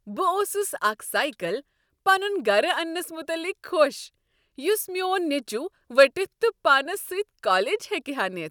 بہٕ اوسُس اکھ سایکل پنُن گرٕ اننس متعلق خوش یُس میون نیچو ؤٹِتھ تہٕ پانس سۭتۍ کالج ہیکہٕ ہا نِتھ